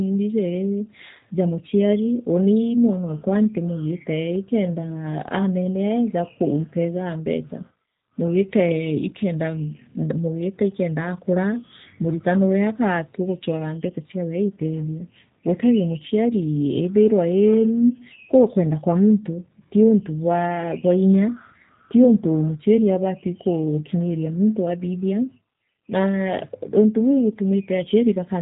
mbiji, ja mvaari, uuni mwanokwa ntimugiite keenda aanene eeja kumpojaa mbeca, mugiite ikenda, mugite ikenda akura muritana urea agatua guchuaga mbeca ciawe aitheethie. Uteethia muciari eethairwa ii uo kwenda kwa muntu. Ii untu bwa inya, ti untu muciari abati kuu gukinyiria muntu athithia, naa untu buu ibutumite aciari